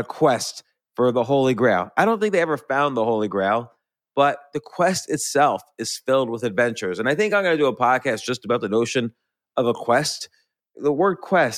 a quest for the Holy Grail. I don't think they ever found the Holy Grail, but the quest itself is filled with adventures. And I think I'm going to do a podcast just about the notion of a quest. The word quest